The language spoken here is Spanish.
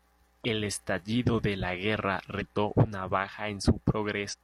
El estallido de la guerra resultó una baja en su progreso.